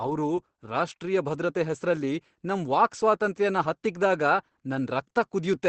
ಅವ್ರು ರಾಷ್ಟ್ರೀಯ ಭದ್ರತೆ ಹೆಸ್ರಲ್ಲಿ ನಮ್ ವಾಕ್ ಸ್ವಾತಂತ್ರ್ಯನ ಹತ್ತಿಕ್ಕ್ದಾಗ ನನ್ ರಕ್ತ ಕುದಿಯುತ್ತೆ.